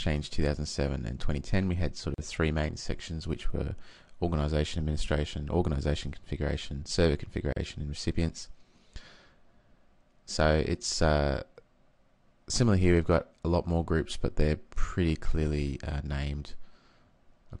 Exchange 2007 and 2010, we had sort of three main sections, which were organization administration, organization configuration, server configuration, and recipients. So it's uh, similar here. We've got a lot more groups, but they're pretty clearly uh, named